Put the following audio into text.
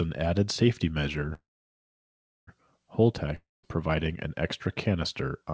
an added safety measure, Holtec providing an extra canister